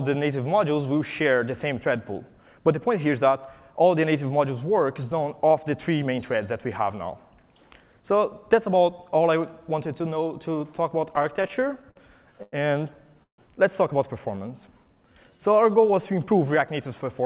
the native modules will share the same thread pool. But the point here is that all the native modules work is done off the three main threads that we have now. So that's about all I wanted to know to talk about architecture. And let's talk about performance. So our goal was to improve React Native's